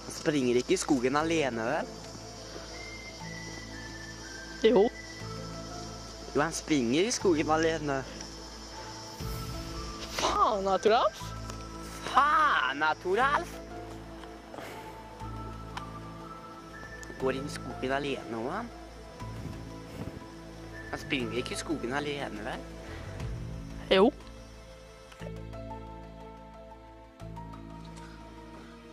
Springer ikke i skogen alene, vel? Jo. Jo, han springer i skogen alene. Faen, Toralf. Faen, Toralf! Går inn i skogen alene òg, han. Han springer ikke i skogen alene, vel?